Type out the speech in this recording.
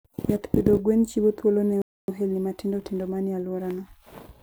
Yath pidho gwen chiwo thuolo ne ohelni matindo tindo manie alworano.